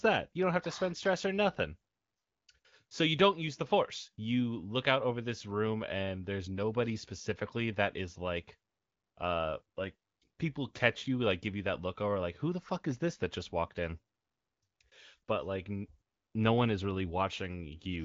that. You don't have to spend stress or nothing. So you don't use the force. You look out over this room and there's nobody specifically that is like uh like people catch you like give you that look over like who the fuck is this that just walked in. But like n- no one is really watching you